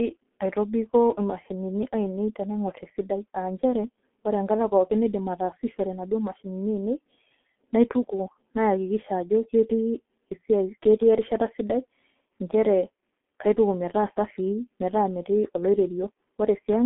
aitobiko mashinini ainei tenaingor esidai, aa nchere, ore enkata pookin naidim ataasishore inaduoo mashini ainei, naituku, nayakikisha ajo ketii erishata sidai. nchere kaituku metaa safii. metaa metii oloiterio. ore sii